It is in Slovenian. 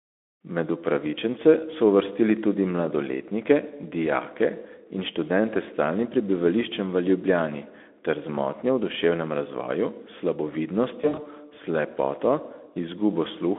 Med upravičence so uvrstili tudi mladoletnike, dijake in študente s stalnim prebivališčem v Ljubljani ter z motnjo v duševnem razvoju, slabovidnostjo, slepoto, izgubo sluha